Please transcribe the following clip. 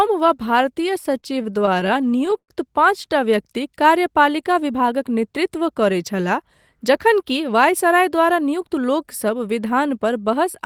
वा भारतीय सचिव द्वारा नियुक्त पाँचटा व्यक्ति कार्यपालिका विभागक नेतृत्व करैत छलाह, जखन कि वाइसराय द्वारा नियुक्त लोकसब विधान पर बहस